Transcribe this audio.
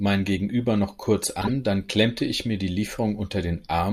mein Gegenüber noch kurz an, dann klemmte ich mir die Lieferung unter den Arm